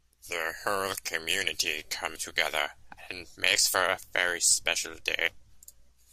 The whole community comes together and makes for a very special day.